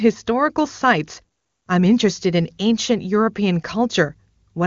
historical sites. I'm interested in ancient European culture. What